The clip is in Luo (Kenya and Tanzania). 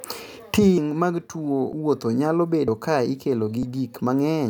Tieng' mag tuo wuotho nyalo bedo ka ikelo gi gik mang'eny